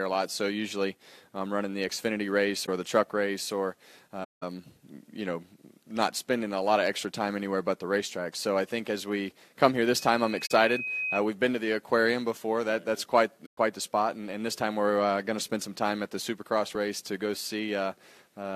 a lot. So usually I'm running the Xfinity race or the truck race or, um, you know, not spending a lot of extra time anywhere but the racetrack. So I think as we come here this time, I'm excited. Uh, we've been to the aquarium before. That that's quite quite the spot, and, and this time we're uh, going to spend some time at the Supercross race to go see uh, uh,